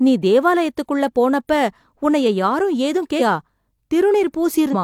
நீ தேவாலயத்துக்குள்ள போனப்ப உன்னைய யாரும் ஏதும் கேக்கலையா? திருநீர் பூசிருந்துமா?